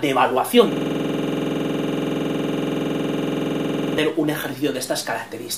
devaluación de hacer un ejercicio de estas características.